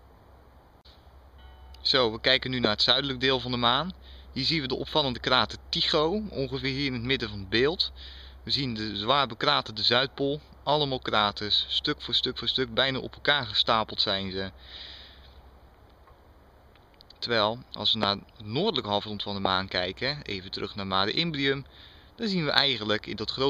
Zo, we kijken nu naar het zuidelijk deel van de maan. Hier zien we de opvallende krater Tycho, ongeveer hier in het midden van het beeld. We zien de zwaar de Zuidpool. Allemaal kraters, stuk voor stuk voor stuk, bijna op elkaar gestapeld zijn ze. Terwijl, als we naar het noordelijke halfrond van de maan kijken, even terug naar Mare Imbrium, dan zien we eigenlijk in dat grote